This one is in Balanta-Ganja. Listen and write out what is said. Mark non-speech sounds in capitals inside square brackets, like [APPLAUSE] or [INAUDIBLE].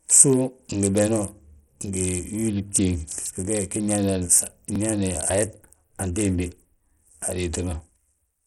Bsu ngi bene ngi wilin bjéeŋ bisg ge- ge nñaani ndaa [HESITATION] ayet antiimbi a liiti ma.